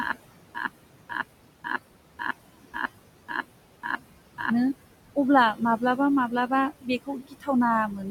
सानो, अब्ला माब्लाबामाब्लाबा बेखौ गिथावना मोनो।